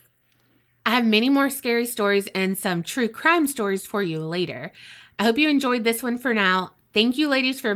I have many more scary stories and some true crime stories for you later. I hope you enjoyed this one for now. Thank you, ladies, for